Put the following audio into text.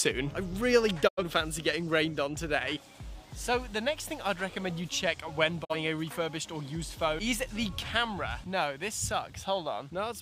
soon. I really don't fancy getting rained on today. So the next thing I'd recommend you check when buying a refurbished or used phone is the camera. No, this sucks. Hold on. No, it's